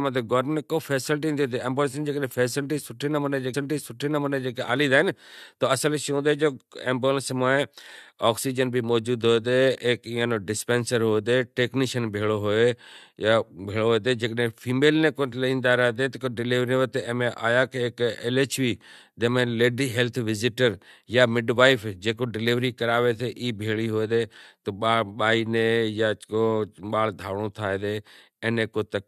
گورمینٹ کو فیسلٹی نہیں ڈیدھی جے ایمبولینس صحیح ہالی زائے تو شوں تھائے ایمبولینس میں آکسیجن بھی موجود ہوسے ہیک ڈسپینسر ہیک ٹیکنیشن بھی بھیڑو ہوشے جے فیمیل ناں ڈلیوری ناں لئی زائیں تو آیا ایل ایچھ وی لیڈی ہیلتھ ورکر جاں مڈ وائیف جو ڈلیوری کرائے ای بھیڑی ہوسے تو بائی نیں جاں کو باڑ تھانڑو تھائیسے جاں کو تکلیف